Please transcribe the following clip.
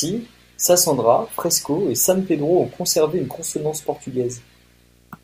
Ainsi, Sassandra, Fresco et San Pédro ont conservé une consonance portugaise.